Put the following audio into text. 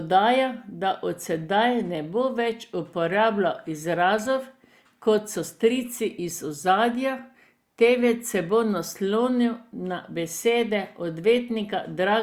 Dodaja, da od sedaj ne bo več uporabljal izrazov, kot so strici iz ozadja, temveč se bo naslonil na besede odvetnika Draga